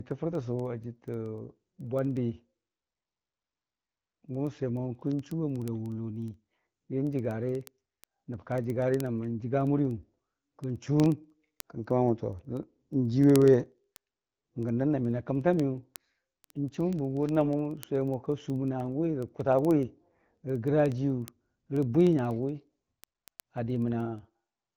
fərtəsʊ ajɨrtəbwanbi gʊn sʊwemo kən chuwa mura wulonii yən jəgari nəb kajəgari na n'mən jəga muriiyu kən chuwu kən kəma mo jiiwaiwe n'gənda nəmən akəmta miyʊ n'chumən bə gʊ na mwʊ n'sʊwe mo ka suməna hangʊwi rə kʊtagʊwi rəgarajiiyu rəbwi nyagʊwi a deməna